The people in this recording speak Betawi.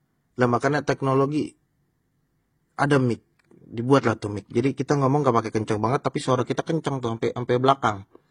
lha makannya teknologi ada mic, dibuatlah tu mic, jadi kita ngomong enggak pakai kencang banget tapi suara kita kencang tuh ampe ampe belakang,